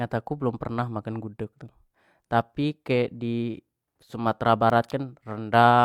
aku belum pernah makan gudeg tu, tapi kek di sumatera barat kan kek rendang,